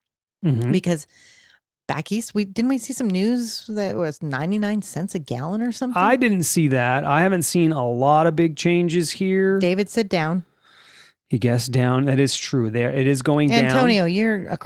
mm-hmm. because back east we didn't we see some news that was 99 cents a gallon or something i didn't see that i haven't seen a lot of big changes here david said down he guessed down that is true there it is going antonio, down antonio you're